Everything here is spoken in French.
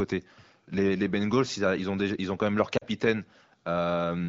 côté. Les, les Bengals, ils, ont déjà, ils ont quand même leur capitaine, euh,